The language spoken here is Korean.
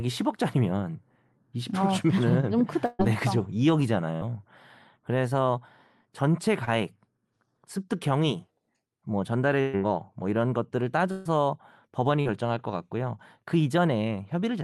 10억짜리면 20% 아, 주면은 좀 크다. 네, 크다. 그죠. 2억이잖아요. 그래서 전체 가액, 습득 경위, 뭐 전달해 준 거, 뭐 이런 것들을 따져서 법원이 결정할 것 같고요. 그 이전에 협의를 잘